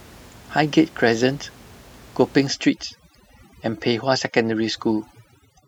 Highgate Crescent Gopeng Street and Pei Hwa Secondary School